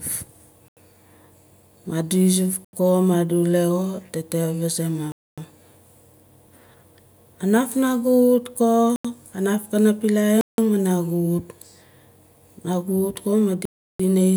madi izuf ko madi wule xo tata ka vazae mum kanaf nagu wut ko kanaf pana pilaiing ma nagu wut nugu wut ko madi